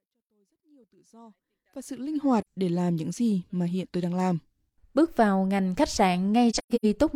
cho tôi rất nhiều tự do và sự linh hoạt để làm những gì mà hiện tôi đang làm. Bước vào ngành khách sạn ngay sau khi tốt